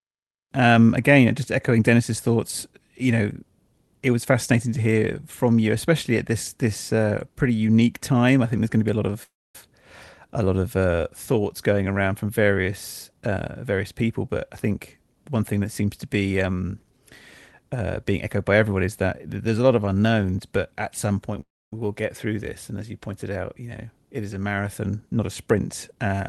Um, again, just echoing Dennis's thoughts, you know, it was fascinating to hear from you, especially at this this uh, pretty unique time. I think there's going to be a lot of a lot of uh, thoughts going around from various uh, various people, but I think one thing that seems to be um, uh, being echoed by everyone is that there's a lot of unknowns, but at some point we will get through this. And as you pointed out, you know, it is a marathon, not a sprint. Uh,